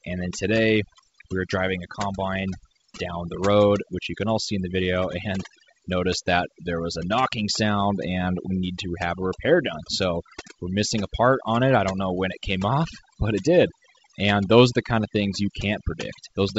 And then today, we were driving a combine down the road, which you can all see in the video, and notice that there was a knocking sound and we need to have a repair done. So we're missing a part on it. I don't know when it came off, but it did. And those are the kind of things you can't predict. Those are the